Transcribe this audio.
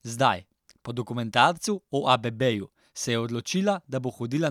Zdaj, po dokumentarcu o Abebeju, se je odločila, da bo hodila